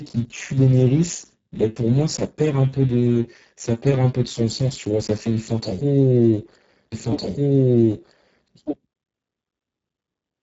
qu'ils tuent Daenerys, ben pour moi, ça perd un peu de, ça perd un peu de son sens, tu vois. Ça fait une fin trop, trop-